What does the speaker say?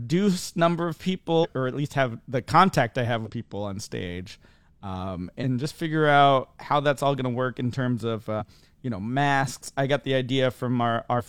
reduce number of people, or, at least have the contact I have people on stage, um, and just figure out how that's all going to work in terms of uh, you know masks. I got the idea from our, our